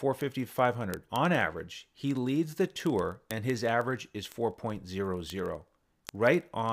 450 to 500, on average, he leads the tour and his average is 4.00, right on